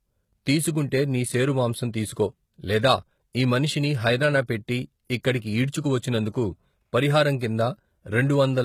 తీసుకుంటే నీ శేరు మాంసం తీసుకో లేదా ఈ మనిషిని హైరానాపెట్టి ఇక్కడికి ఈడ్చుకు వచ్చినందుకు, పరిహారం కింద రెండు వందల